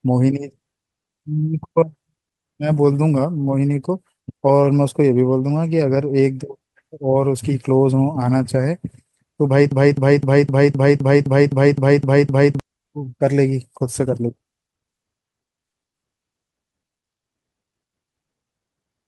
मोहिनी मैं बोल दूंगा मोहिनी को और मैं उसको ये भी बोल दूंगा कि अगर एक दो और उसकी क्लोज हो आना चाहे तो भाई वो कर लेगी खुद से कर लेगी